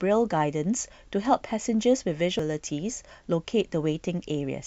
braille guidance to help passengers with visual disabilities locate the waiting areas